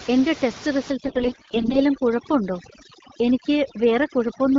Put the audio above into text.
എന്‍റെ ടെസ്റ്റ് റിസൽറ്റുകളിൽ എന്തേലും കുഴപ്പുണ്ടോ ?എനിക്ക് വേറെ കുഴപ്പൊന്നുല്ലലോ